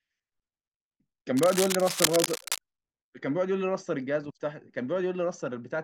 كان بيقعد يقول لي رستر الراوتر كان بيقعد يقول لي رستر الجهاز وافتح كان بيقعد يقول لي رستر بتاع